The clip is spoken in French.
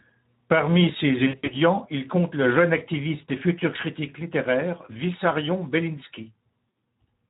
Parmi ses étudiants, il compte le jeune activiste et futur critique littéraire Vissarion Belinski.